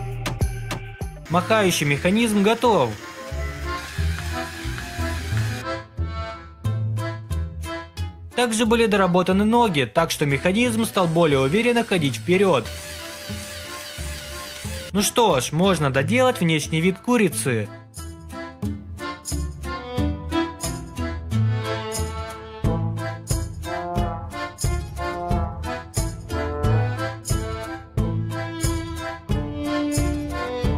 Махающий механизм готов. Также были доработаны ноги, так что механизм стал более уверенно ходить вперед. Ну что ж, можно доделать внешний вид курицы.